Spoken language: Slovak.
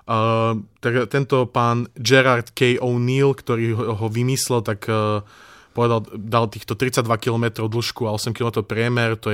Uh, tak, tento pán Gerard K. O'Neill, ktorý ho, ho vymyslel, tak uh, povedal, dal týchto 32 km dĺžku a 8 km priemer, to